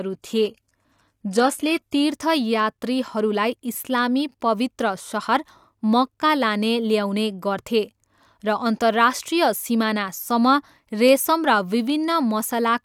थिए जसले तीर्थयात्रीहरूलाई इस्लामी पवित्र सहर मक्का लाने ल्याउने गर्थे र अन्तर्राष्ट्रिय सिमानासम्म रेसम र विभिन्न मसलाको